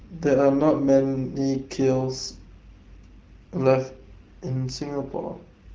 there are not many kilns left in Singapore